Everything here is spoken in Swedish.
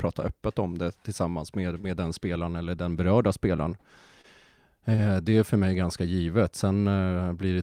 prata öppet om det tillsammans med, med den spelaren eller den berörda spelaren. Eh, det är för mig ganska givet. Sen eh, blir det